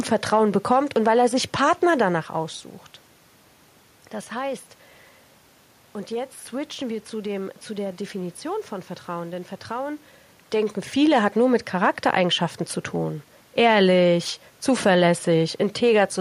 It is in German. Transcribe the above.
Vertrauen bekommt und weil er sich Partner danach aussucht. Das heißt, und jetzt switchen wir zu dem, zu der Definition von Vertrauen, denn Vertrauen, denken viele, hat nur mit Charaktereigenschaften zu tun. Ehrlich, zuverlässig, integer zu